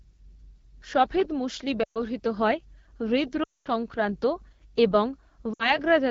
সফেদ মুসলি ব্যবহৃত হয়হৃদরোগ সংক্রান্তএবং ভায়াগ্রা